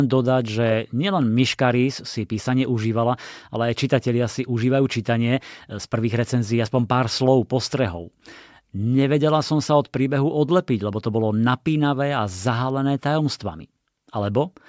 dodať, že nielen Miškaris si písanie užívala, ale aj čitatelia si užívajú čítanie e, z prvých recenzií aspoň pár slov, postrehov. Nevedela som sa od príbehu odlepiť, lebo to bolo napínavé a zahalené tajomstvami. Alebo